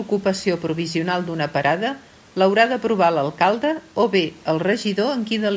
l'ocupació provisional d'una parada l'haurà d'aprovar l'alcalde o bé, el regidor en qui